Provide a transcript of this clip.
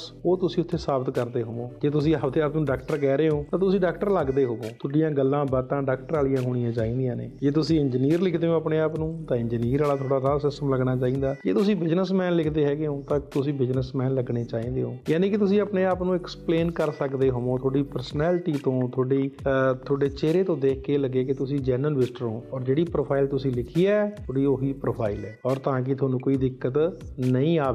ਉਹ ਤੁਸੀਂ ਉੱਥੇ ਸਾਬਤ ਕਰਦੇ ਹੋਵੋ ਜੇ ਤੁਸੀਂ ਆਪਦੇ ਆਪ ਨੂੰ ਡਾਕਟਰ ਕਹਿ ਰਹੇ ਹੋ ਤਾਂ ਤੁਸੀਂ ਡਾਕਟਰ ਲੱਗਦੇ ਹੋਵੋ ਤੁਹਾਡੀਆਂ ਗੱਲਾਂ ਬਾਤਾਂ ਡਾਕਟਰ ਵਾਲੀਆਂ ਹੋਣੀਆਂ ਚਾਹੀਦੀਆਂ ਨੇ ਜੇ ਤੁਸੀਂ ਇੰਜੀਨੀਅਰ ਲਿਖਦੇ ਹੋ ਆਪਣੇ ਆਪ ਨੂੰ ਤਾਂ ਇੰਜੀਨੀਅਰ ਵਾਲਾ ਤੁਹਾਡਾ ਰਾਹ ਸਿਸਟਮ ਲੱਗਣਾ ਚਾਹੀਦਾ ਜੇ ਤੁਸੀਂ ਬਿਜ਼ਨਸਮੈਨ ਲਿਖਦੇ ਹੈਗੇ ਹੋ ਤਾਂ ਤੁਸੀਂ ਬਿਜ਼ਨਸਮੈਨ ਲੱਗਣੇ ਚਾਹੀਦੇ ਹੋ ਯਾਨੀ ਕਿ ਤੁਸੀਂ ਆਪਣੇ ਆਪ ਨੂੰ ਐਕਸਪਲੇਨ ਕਰ ਸਕਦੇ ਹੋ ਤੁਹਾਡੀ ਪਰਸਨੈਲਿਟੀ ਤੋਂ ਤੁਹਾਡੀ ਤੁਹਾਡੇ ਚਿਹਰੇ ਤੋਂ ਦੇਖ ਕੇ ਲੱਗੇ ਕਿ ਤੁਸੀਂ ਜੈਨੂਇਨ ਇਨਵੈਸਟਰ ਹੋ ਔਰ ਜਿਹੜੀ ਪ੍ਰੋਫਾਈਲ ਤੁਸੀਂ ਲਿਖੀ ਹੈ ਤੁਹਾਡੀ ਉਹੀ ਪ੍ਰੋਫਾਈਲ ਹੈ ਔਰ ਤਾਂ ਕਿ ਤੁਹਾਨੂੰ ਕੋਈ ਦਿੱਕਤ ਨਹੀਂ